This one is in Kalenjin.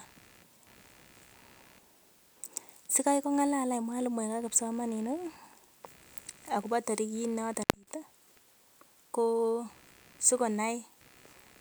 Sikai kong'alal any mwalimu ak kipsomaninik agobo tarigit noto ko sikonai